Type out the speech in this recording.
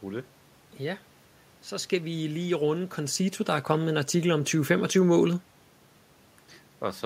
bruge det? Ja. Så skal vi lige runde Concito, der er kommet en artikel om 2025-målet. Og så